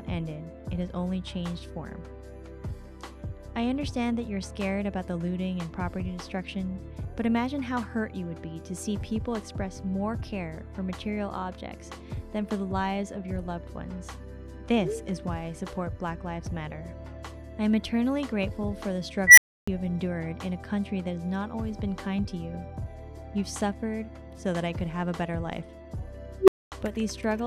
ended, it has only changed form. I understand that you're scared about the looting and property destruction, but imagine how hurt you would be to see people express more care for material objects than for the lives of your loved ones. This is why I support Black Lives Matter. I am eternally grateful for the struggles you have endured in a country that has not always been kind to you. You've suffered so that I could have a better life. But these struggles